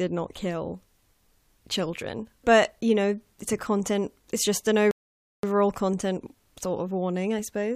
did not kill children, but you know, it's a content, it's just an overall content sort of warning, I suppose.